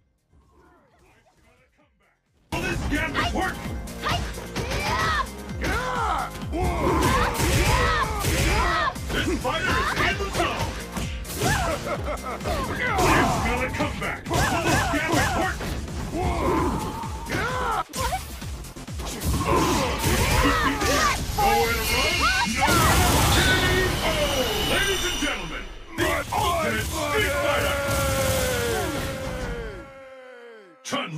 a comeback! Damn it, run, Ladies and gentlemen, the ultimate Fighter! Chun-Li